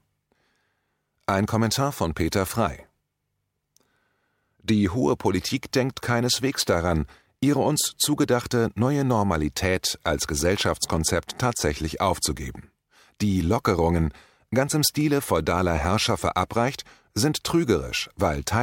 Ein Kommentar von Peter Frei. Die hohe Politik denkt keineswegs daran, ihre uns zugedachte neue Normalität als Gesellschaftskonzept tatsächlich aufzugeben. Die Lockerungen, ganz im Stile feudaler Herrscher verabreicht, sind trügerisch, weil Teil